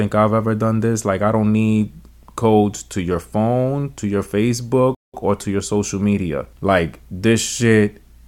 think I've ever done this. Like I don't need codes to your phone, to your Facebook, or to your social media. Like this shit